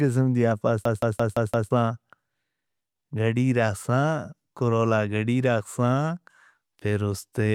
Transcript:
کی سندھیا پاس راستہ ذرا سا کورولا گھڑی رستے رستے